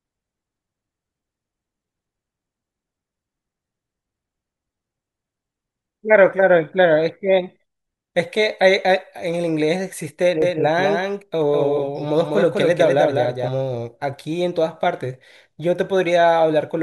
Claro, claro, claro. Es que Es que hay- hay- en el inglés existe el slang o modos coloquiales de hablar ya, como aquí en todas partes. Yo te podría hablar